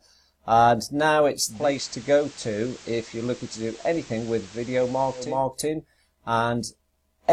And now it's the place to go to if you're looking to do anything with video marketing and